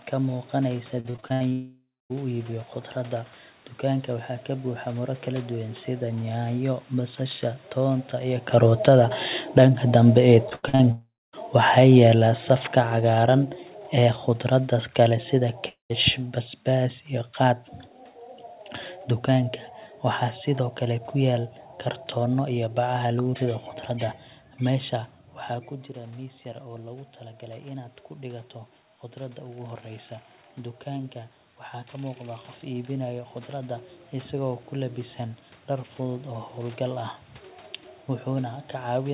ka muuqanaysaa dukaanka lagu iibiyo khudrada. Dukaanka waxaa ka buuxa miro kala duwan sida yaanyo, basasha, toonta, iyo karootada. Dhanka dambe ee tukaanka waxaa yaalla safka cagaaran ee khudradda kale sida kaabash, basbaas, iyo qaad. Dukaanka waxaa sidoo kale ku yaal kartoono iyo bacaha lagu rido khudrada. Meesha waxaa ku jira miis yar oo loogu talagalay inaad ku dhigato khudrada ugu horeysa. Dukaanka waxaa ka muuqda qof iibinaya khudrada, isagoo ku labisan dhar fudud oo hawlgal ah, wuxuuna ka